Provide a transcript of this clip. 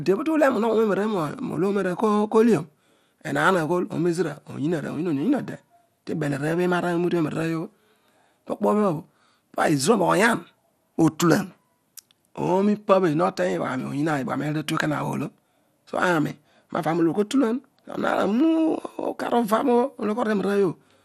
obho umogiho noo ne nororoy obho koliun enaal aghol oonezira ouyii obin no ouyii ode ti bel arooy unaar uroudium tenararooy obho tokepoibha bo kezira onaghoyan otulan oomi pa bho ezira moteny iba ghianiobho ouyi ibagha ni olo tetuwa ekona oblo so aani kava nelo ezira ko tu lan anukagh na vo nolo ukaru nero